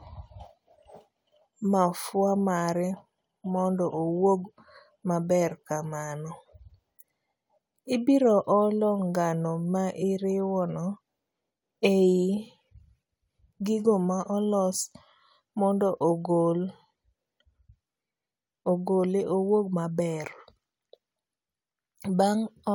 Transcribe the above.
mafua mare mondo owuog maber kamano. Ibiro olo ngano ma iriwono ei gigo ma olos mondo ogol ogole owuog maber. Bang'